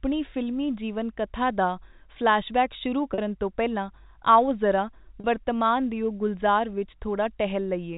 ਆਪਣੀ ਫ਼ਿਲਮੀ ਜੀਵਨ-ਕਥਾ ਦਾ ਫ਼ਲੈਸ਼-ਬੈਕ ਸ਼ੁਰੂ ਕਰਨ ਤੋਂ ਪਹਿਲਾਂ ਆਓ ਜ਼ਰਾ ਵਰਤਮਾਨ ਦਿਓ ਗੁਲਜ਼ਾਰ ਵਿਚ ਥੋੜਾ ਟਹਿਲ ਲਈਏ.